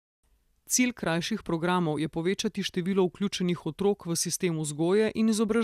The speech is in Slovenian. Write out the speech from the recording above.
Cilj krajših programov je povečati število vključenih otrok v sistem vzgoje in